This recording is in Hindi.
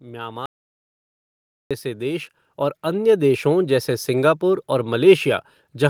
म्यांमार, जैसे देश और अन्य देशों जैसे सिंगापुर और मलेशिया जहाँ